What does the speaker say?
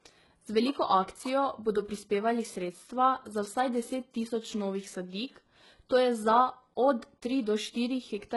Z veliko akcijo bodo prispevali sredstva za vsaj deset tisoč novih sadik, to je za od tri do štiri hektarje